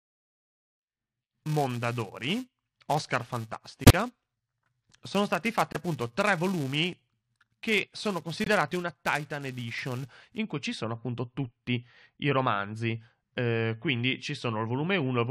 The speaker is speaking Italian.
Mondadori, Oscar Fantastica. Sono stati fatti appunto tre volumi che sono considerate una Titan Edition, in cui ci sono appunto tutti i romanzi. Eh, quindi ci sono il volume 1, il